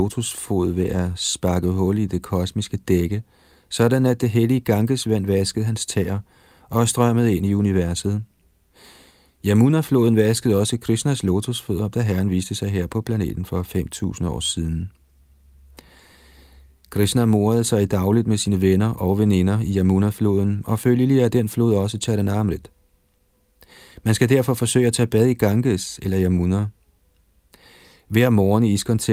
lotusfod ved at sparke hul i det kosmiske dække, sådan at det hellige Ganges vand vaskede hans tæer og strømmede ind i universet. Yamuna-floden vaskede også Krishnas lotusfødder, da Herren viste sig her på planeten for 5.000 år siden. Krishna morede sig i dagligt med sine venner og veninder i Yamuna-floden, og følgelig er den flod også Charanamrit. Man skal derfor forsøge at tage bad i Ganges eller Yamuna. Hver morgen i iskontempler